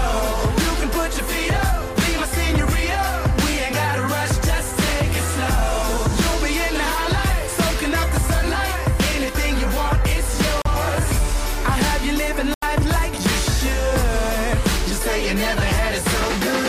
say you never had it so good.